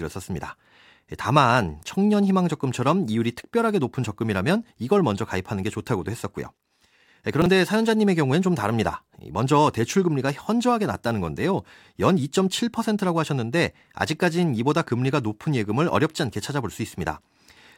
말씀드렸었습니다. 다만 청년 희망 적금처럼 이율이 특별하게 높은 적금이라면 이걸 먼저 가입하는 게 좋다고도 했었고요. 예, 그런데 사연자님의 경우엔 좀 다릅니다. 먼저 대출 금리가 현저하게 낮다는 건데요. 연 2.7%라고 하셨는데 아직까진 이보다 금리가 높은 예금을 어렵지 않게 찾아볼 수 있습니다.